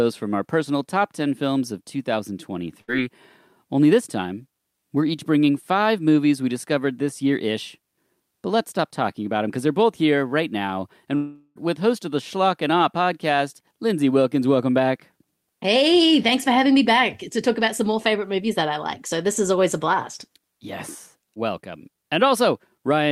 hosts from our personal top 10 films of 2023. Only this time, we're each bringing five movies we discovered this year ish. But let's stop talking about them because they're both here right now. And with host of the Schlock and Ah podcast, Lindsay Wilkins. Welcome back. Hey, thanks for having me back to talk about some more favorite movies that I like. So this is always a blast. Yes, welcome. And also, Ryan